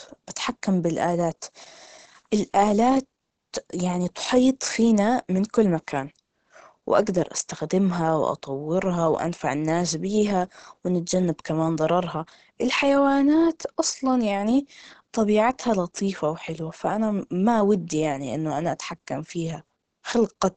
بتحكم بالآلات, الآلات يعني تحيط فينا من كل مكان, وأجدر أستخدمها واطورها وأنفع الناس بيها ونتجنب كمان ضررها, الحيوانات أصلاً يعني طبيعتها لطيفة وحلوة, فأنا ما ودي يعني إنه أنا أتحكم فيها, خلقة